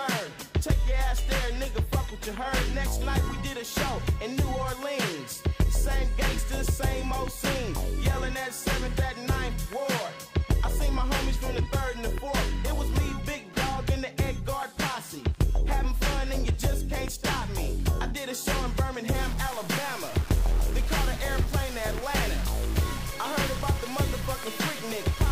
third. Take your ass there, nigga, fuck what you heard. Next night we did a show in New Orleans. Same gangsters, same old scene. Yelling at 7,000.